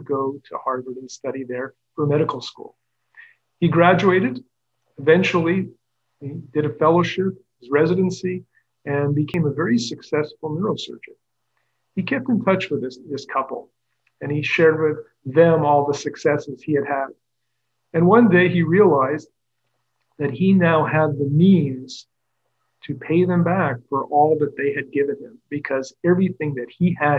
go to Harvard and study there for medical school. He graduated. Eventually, he did a fellowship, his residency, and became a very successful neurosurgeon. He kept in touch with this, this couple, and he shared with them all the successes he had had and one day he realized that he now had the means to pay them back for all that they had given him because everything that he had